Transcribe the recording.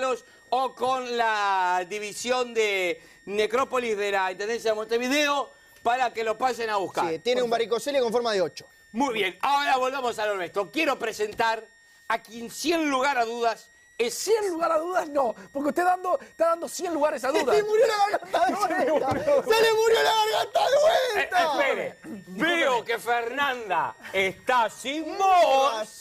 o con la división de Necrópolis de la Intendencia de Montevideo para que lo pasen a buscar. Sí, tiene un baricocele con forma de 8. Muy bien, ahora volvamos a lo nuestro. Quiero presentar a quien sin lugar a dudas es 100 lugar a dudas, no. Porque usted está dando 100 lugares a dudas. Se le murió la garganta de Se, se le murió la garganta duelta. Eh, espere, veo que Fernanda está sin voz.